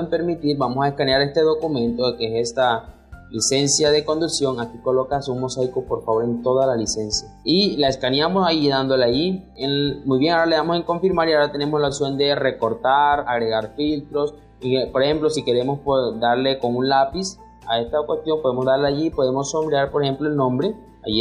en permitir vamos a escanear este documento que es esta licencia de conducción, aquí colocas un mosaico por favor en toda la licencia y la escaneamos ahí dándole ahí, muy bien, ahora le damos en confirmar y ahora tenemos la opción de recortar, agregar filtros, y, eh, por ejemplo si queremos pues, darle con un lápiz a esta cuestión podemos darle allí, podemos sombrear por ejemplo el nombre, ahí